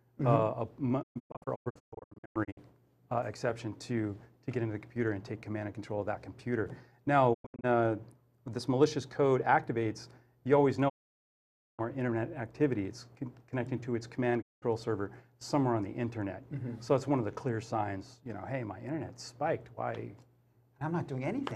mm -hmm. a buffer overflow or a memory uh, exception to to get into the computer and take command and control of that computer. Now, when this malicious code activates, you always know more internet activity. It's con connecting to its command and control server somewhere on the internet. Mm -hmm. So it's one of the clear signs, you know, hey, my internet spiked. Why? I'm not doing anything.